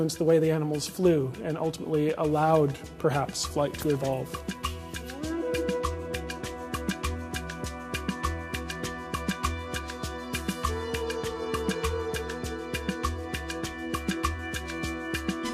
the way the animals flew and ultimately allowed perhaps flight to evolve.